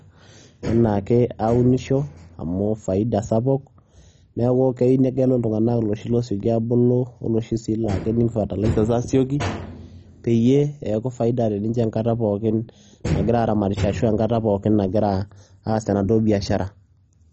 anaake aunisho. amu faia sapuk, neeku keyieu negelu iltunganak iloshi loosioki abulu oloshi sii laa kening fertilizers aitobiraki peyie eeku faida te ninche enkata pookin nagira aramatisho ashu enkata pokin nagira aas enaduoo biashara.